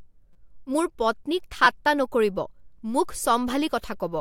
মোৰ পত্নীক ঠাট্টা নকৰিব! মুখ চম্ভালি কথা ক'ব!